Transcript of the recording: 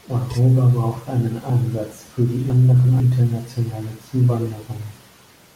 Europa braucht einen anderen Ansatz für die internationale Zuwanderung.